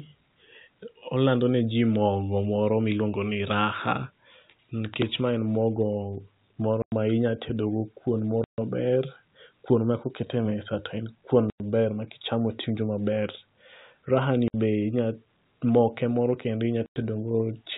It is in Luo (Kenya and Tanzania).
olando ne jii mogo moro miluongo ni Raha, nikech ma en mogo moro ma inyatedo go kuon moro maber. Kuon ma kokete e mesa to en kuon maber ma kichamo tiwinjo maber. Raha ni be inya moke moro kendo inyatedogo